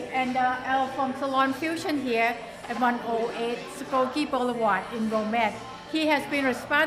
and uh, am from Salon Fusion here at 108 Skokie Boulevard in Wilmette. He has been responsible